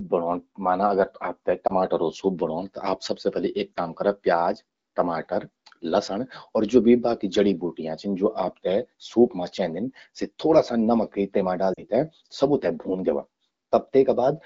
बणौण, माना अगर आपते टमाटरो सूप बणौण, त आप सबसे पलि एक काम करा। प्याज, टमाटर, लसण अर ज्वो भी बाकी जड़ी बूटियां छिन, ज्वो आपते सूप मां चेंदिन। सि थोड़ा सा नमक भी तेमा डाली ते सबूं ते भून द्यावा। तब तेका बाद